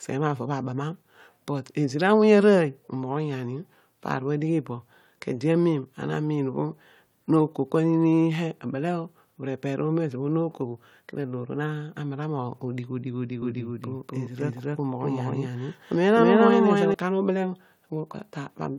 aseghe mavo obho abamam but ezira awuny arooy umoghonyan io paar bho adighi bo ke edi amen nooko lana nini bele oh, obherepeer omo bezo bho noko bho aloar bho na mara mo odigh digh odigh, peezi ra ku umoghonyan io amen ana umoghonya ezo kidio ana ubele pana omina ugho! Ta ami